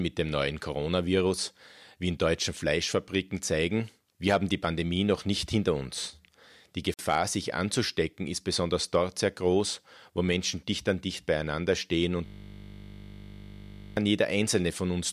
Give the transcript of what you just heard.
mit dem neuen Coronavirus, wie in deutschen Fleischfabriken zeigen, wir haben die Pandemie noch nicht hinter uns. Die Gefahr, sich anzustecken, ist besonders dort sehr groß, wo Menschen dicht an dicht beieinander stehen und kann jeder Einzelne von uns